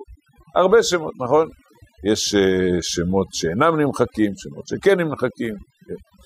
הרבה שמות, נכון? יש אה, שמות שאינם נמחקים, שמות שכן נמחקים. כן.